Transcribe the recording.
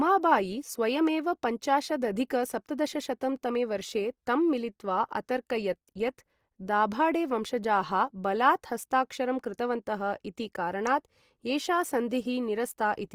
उमाबायी स्वयमेव पञ्चाशदधिक सप्तदशशतं तमे वर्षे तं मिलित्वा अतर्कयत् यत्, दाभाडेवंशजाः बलात् हस्ताक्षरं कृतवन्तः इति कारणात् एषा सन्धिः निरस्ता इति।